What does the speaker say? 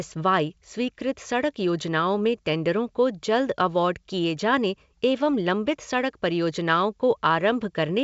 S Y स्वीकृत सड़क योजनाओं में टेंडरों को जल्द अवार्ड किए जाने एवं लंबित सड़क परियोजनाओं को आरंभ करने